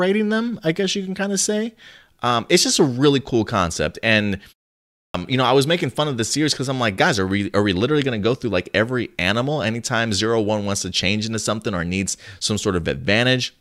them i guess you can kind of say um, it's just a really cool concept and um, you know, I was making fun of the series because I'm like, guys, are we are we literally gonna go through like every animal anytime Zero One wants to change into something or needs some sort of advantage?